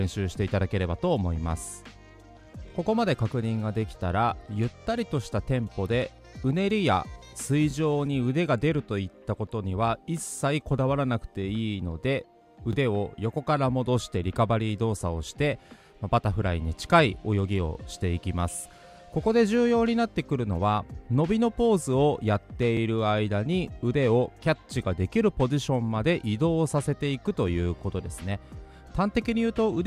習していただければと思いますここまで確認ができたらゆったりとしたテンポでうねりや水上に腕が出るといったことには一切こだわらなくていいので腕を横から戻してリカバリー動作をしてバタフライに近い泳ぎをしていきますここで重要になってくるのは伸びのポーズをやっている間に腕をキャッチができるポジションまで移動させていくということですね端的に言うと腕